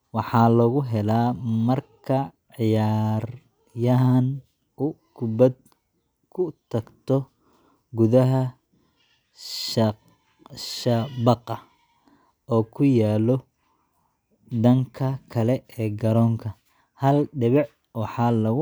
waxaa lagu helaa marka ciyaaryahan uu kubadda ku toogto gudaha shabaqa, oo ku yaal dhanka kale ee garoonka. Hal dhibic waxaa lagu